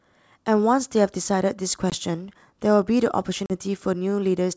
and once they have decided this question there will be the opportunity for new leaders